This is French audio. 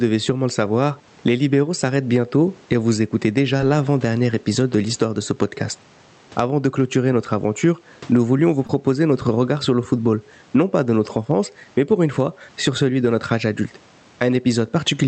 devez sûrement le savoir, les libéraux s'arrêtent bientôt et vous écoutez déjà l'avant-dernier épisode de l'histoire de ce podcast. Avant de clôturer notre aventure, nous voulions vous proposer notre regard sur le football, non pas de notre enfance, mais pour une fois sur celui de notre âge adulte. Un épisode particulièrement